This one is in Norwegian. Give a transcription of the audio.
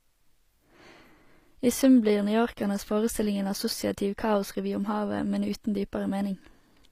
I sum blir newyorkernes forestilling en assosiativ kaosrevy om havet, men uten dypere mening.